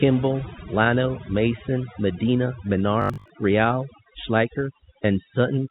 Kimble, Llano, Mason, Medina, Menard, Real, Schleicher, and Sutton